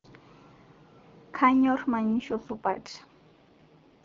Kanyor manyisho supat